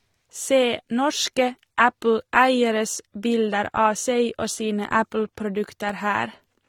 Se norske Apple-eieres bilder av seg og sine Apple-produkter her!